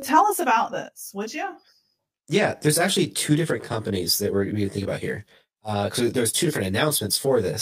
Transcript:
tell us about this, would you? Yeah, there's actually two different companies that we're going to think about here. Because uh, there's two different announcements for this,